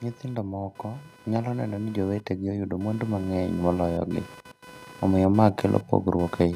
Nyithindo moko nyalo neno ni jowetegi oyudo mwandu mang'eny moloyogi, omiyo ma kelo pogruok ei